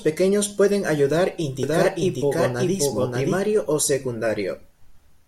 pequeños pueden ayudar indicar hipogonadismo primario o secundario.